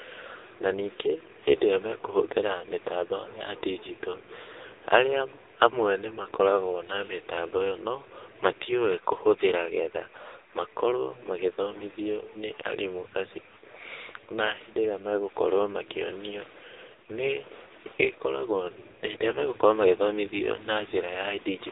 Na ningĩ hĩndĩ ĩrĩa mekũhũthĩra mĩtambo ya ndigito, arĩa amwe nĩ makoragwo na mĩtambo ĩyo no matiũĩ kũhũthĩra getha makorwo magĩthomithio nĩ arimũ acio. Na hĩndĩ ĩrĩa megũkorwo makĩonio nĩ ĩkoragwo, hĩndĩ ĩrĩa megũkorwo magĩthomithio na njĩra ya ndinjito